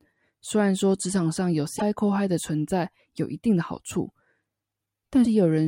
虽然说职场上有 s by c o u h g h 的存在有一定的好处，但是有人